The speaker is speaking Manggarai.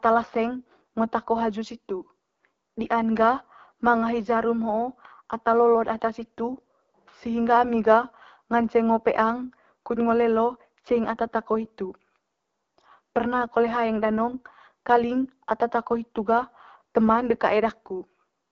laseng ngo tako haju situ. Di'an gah manga hi jarum ho'o ata lolo'd ata situ sehingga ami gah ngance ongo peang kut ngo lelo ceing ata tako hitu. Perna kole haeng danong, kaling ata tako hitu gah teman de kae daku.